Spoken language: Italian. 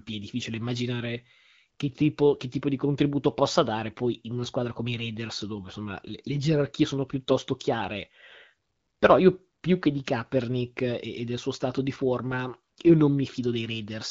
è difficile immaginare che tipo, che tipo, di contributo possa dare poi in una squadra come i Raiders dove insomma le, le gerarchie sono piuttosto chiare però io più che di Kaepernick e, e del suo stato di forma io non mi fido dei Raiders